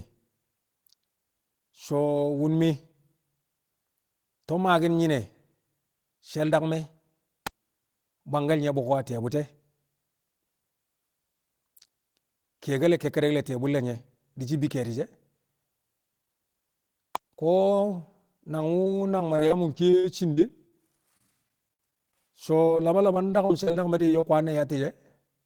so̱ wo̱m mi̱ to̱b maaki̱n nyine shel dangme̱ bwangke̱l nye̱ boko a tɪye̱ bu̱ti̱ e̱ kiyekel kekkedek le ti̱ye̱ bu̱lle̱ nye̱?, di̱ shi̱ bi ke̱e̱di̱ she̱. Ko̱ nangwu̱ nang Maryamu nkiye cindi e̱, so̱ laba laba ndaku̱m she̱l dangme̱ nyo̱k yatti̱ she̱,